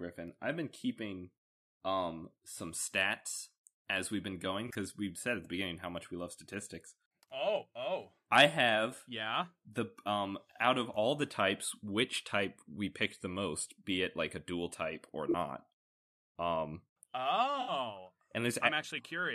Griffin. I've been keeping um some stats as we've been going because we've said at the beginning how much we love statistics. Oh, oh. I have yeah the um out of all the types, which type we picked the most, be it like a dual type or not. Um. Oh. And there's I'm a- actually curious.